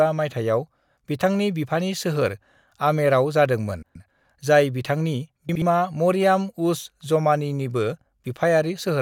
माइथायाव बिथांनि बिफानि सोहोर आमेराव जादोंमोन, जाय बिथांनि बिमा मरियाम-उज-जमानीनिबो बिफायारि